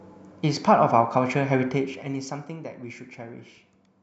it's part of our culture heritage and is something that we should cherish